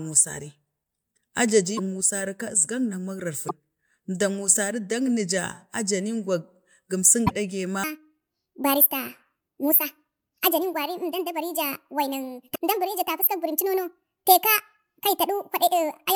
musari, a ja ji əmdang masari ka əzgang nan magrarvunin, əndak musari daknija a ja nin əngwak gumsik ɗage Barrista Musa, a ja nin əugwari, ənda daberija wan rann əmdatu barija tapuskor buriwm cunono taika, kai taɗu kwa ɗa aa